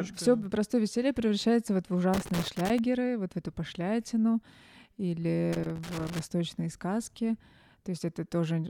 все простое веселье превращается вот в ужасные шлягеры, вот в эту пошлятину или в восточные сказки. То есть это тоже